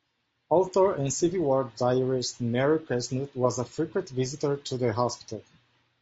Author and Civil War diarist Mary Chesnut was a frequent visitor to the hospital.